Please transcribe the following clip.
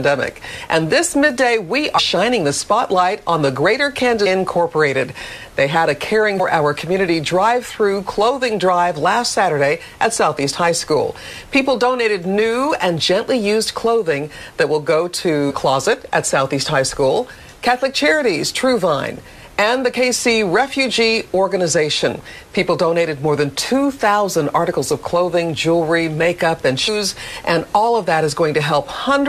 pandemic. And this midday, we are shining the spotlight on the Greater Kansas Incorporated. They had a Caring for Our Community drive through clothing drive last Saturday at Southeast High School. People donated new and gently used clothing that will go to Closet at Southeast High School, Catholic Charities, Truevine, and the KC Refugee Organization. People donated more than 2,000 articles of clothing, jewelry, makeup, and shoes, and all of that is going to help hundreds